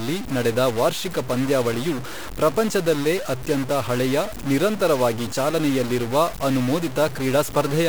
ನಡೆದ ವಾರ್ಷಿಕ ಪಂದ್ಯಾವಳಿಯು ಪ್ರಪಂಚದಲ್ಲೇ ಅತ್ಯಂತ ಹಳೆಯ, ನಿರಂತರವಾಗಿ ಚಾಲನೆಯಲ್ಲಿರುವ, ಅನುಮೋದಿತ ಕ್ರೀಡಾ ಸ್ಪರ್ಧೆಯಾಗಿದೆ.